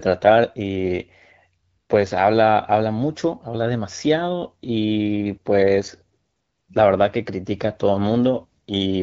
tratar y pues habla, habla mucho, habla demasiado y pues... la verdad que critica a todo el mundo y